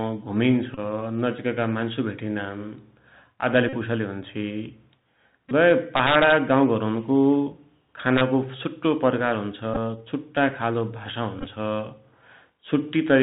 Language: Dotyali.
घुमिन्छ, नजिकका मान्सु भेटिनान्, आदालीकुसली हुन्छी, लै पहाडका गौघरुन्को खानाको छुट्टोइ परिकार हुन्छ, छुट्टाइ खालको भाषा हुन्छ, छुट्टि